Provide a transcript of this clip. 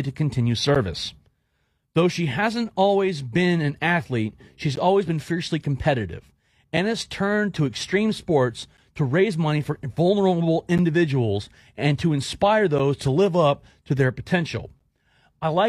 to continue service. Though she hasn't always been an athlete, she's always been fiercely competitive. and has turned to extreme sports to raise money for vulnerable individuals and to inspire those to live up to their potential. I like